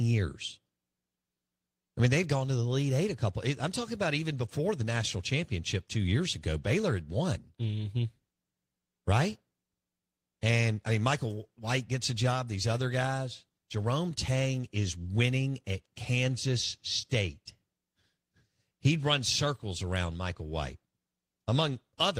years I mean, they'd gone to the Elite Eight a couple. I'm talking about even before the national championship two years ago. Baylor had won, mm-hmm. right? And I mean, Michael White gets a job. These other guys, Jerome Tang is winning at Kansas State. He'd run circles around Michael White, among